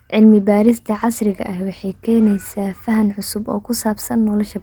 Cilmi-baarista casriga ahi waxay keenaysaa faham cusub oo ku saabsan nolosha